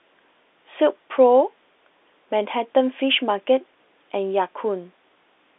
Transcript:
Silkpro Manhattan Fish Market and Ya Kun